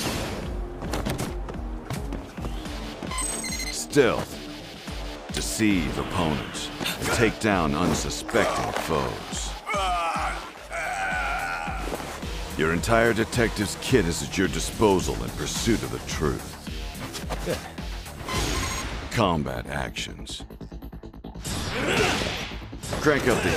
Stealth. Deceive opponents and take down unsuspecting foes. Your entire detective's kit is at your disposal in pursuit of the truth. Combat actions. Crank up the